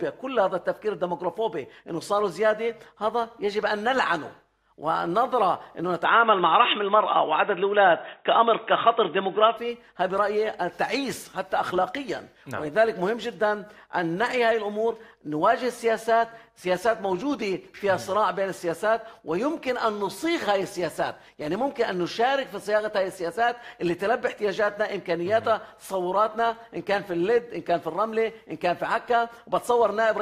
كل هذا التفكير الديموغرافوبي انه صاروا زياده هذا يجب ان نلعنه والنظرة أنه نتعامل مع رحم المرأة وعدد الأولاد كأمر كخطر ديموغرافي هذا برأيي تعيس حتى أخلاقيا نعم. ولذلك مهم جدا أن نعي هذه الأمور نواجه السياسات سياسات موجودة فيها نعم. صراع بين السياسات ويمكن أن نصيغ هذه السياسات يعني ممكن أن نشارك في صياغة هذه السياسات اللي تلبي احتياجاتنا إمكانياتها نعم. تصوراتنا إن كان في اللد إن كان في الرملة إن كان في عكا وبتصور نائب